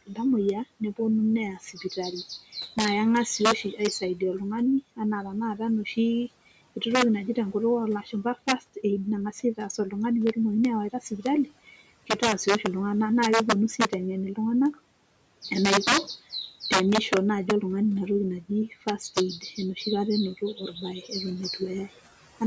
iltamoyia neponu neya sipitali. Naa kengas sii oshi angas aisaidia oltungani anaa tenakata enoshi toki naji tenkutuk olashumba first aid, nengasi aitaas oltungani peetumokini awaita sipitali , kitaas sii oshi iltunganak. Naa keponu sii oshi aitengen iltunganak enaiko tenisho naji oltungani ina toki naji first aid enoshi kata enoto orbae etu ee,